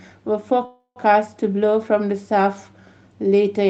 were forecast to blow from the south later